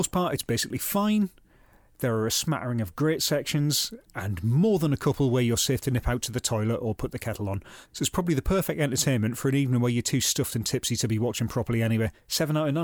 most part, it's basically fine. There are a smattering of great sections and more than a couple where you're safe to nip out to the toilet or put the kettle on. So it's probably the perfect entertainment for an evening where you're too stuffed and tipsy to be watching properly anyway. 7 out of 9.